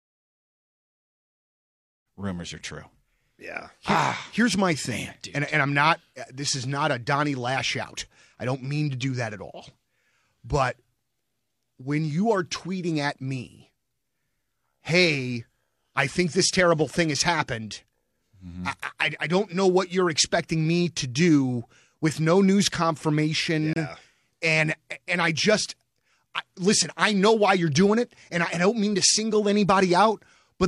And then I get the text from Jamie rumors are true. Yeah. Ah, here's my thing, and, and I'm not. Uh, this is not a Donnie lash out. I don't mean to do that at all, but when you are tweeting at me, hey, I think this terrible thing has happened. Mm-hmm. I, I, I don't know what you're expecting me to do with no news confirmation, yeah. and and I just listen. I know why you're doing it, and I don't mean to single anybody out but